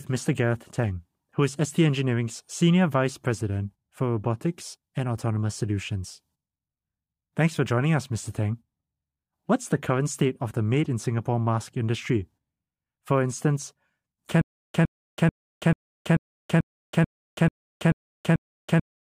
with Mr. Gareth Tang, who is ST Engineering's Senior Vice President for Robotics and Autonomous Solutions. Thanks for joining us, Mr. Tang. What's the current state of the made in Singapore mask industry? For instance, can supply